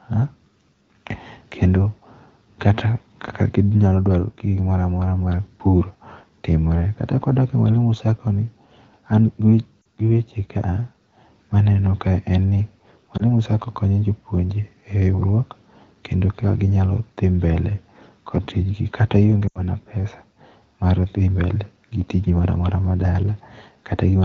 kendo kata kaka ginyalo dwaro gigi moramora mar pur timore. Kata kwadok e mwalimu sacco ni, an gi weche kaa ma aneno ka en ni, mwalimu sacco konyo jopuonje e riwruok kendo kaka ginyalo dhi mbele kod tijgi. Kata ionge mana pesa mar dhi mbele gi tiji moramora ma dala. Kata